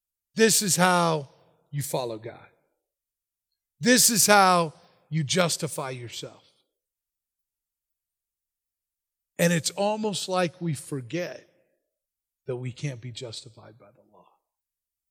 this is how you follow God. This is how you justify yourself. And it's almost like we forget that we can't be justified by the